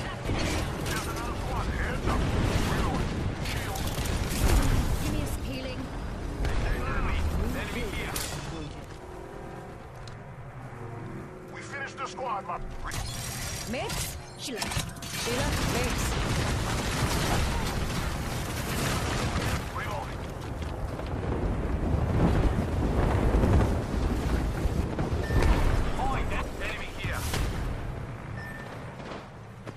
Mr. Mates, Sheila. Sheila, Mates.